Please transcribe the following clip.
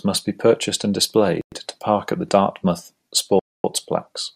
must be purchased and displayed to park at the Dartmouth Sportsplex.